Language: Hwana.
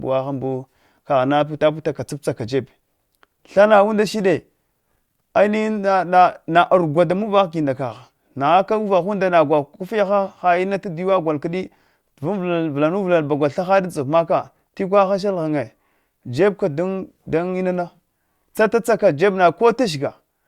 hmbuwa hubu kagh puta puta tsiptsaka jeb thana umlashute alnihin na rugwa da muvah ginda kagh nghuka uvahna nda rugwa kufiya chaiha ina tahiyawa gwa kdi vnula vlanuval bagwa ha tha had andsiva maka tikwa hasha alghannye jebe da da inana tsatsaka jeb na ko ta shiga